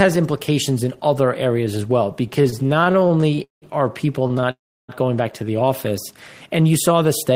has implications in other areas as well because not only are people not going back to the office and you saw the steady